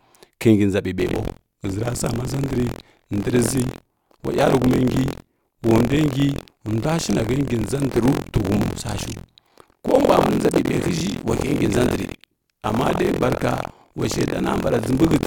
kangi nʒa ɓiɓai bau ghəʒi rasu ma nʒa ndri ndriʒi wa yaruhuma nji suashiu kombuwa məli nʒa ɓiɓau həʒhi ulahə ngi nʒa ndri amma dui barka ula shedan mbra jenbi hətini